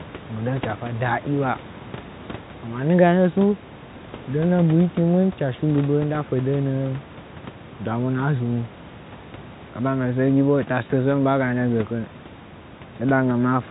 mɨndən hɨcha fa dadiwa ma nɨngganə tsu fədə nə’ə mbuhitɨmɨn hɨcha lɨbə’ə nda fətə nə’ə ndauna zɨuwo kuma masə mbagana gəkɨnnə ndɨ dangən maa